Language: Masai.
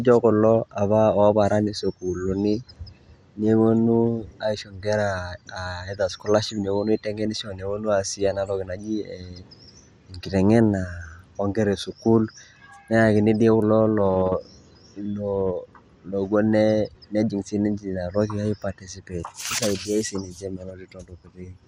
kulo apa oparan isukuluni neponu aisho inkera aa either scholarship, niponu aitengenisho neponu as si enatoki naji enkitengena onkera esukul, neyakini di kulo looo lopuo nee nejing sininche ajing ina toki aipaticipate,